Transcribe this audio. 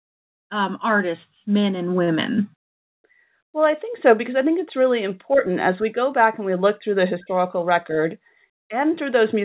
um, artists, men and women? Well, I think so because I think it's really important as we go back and we look through the historical record and through those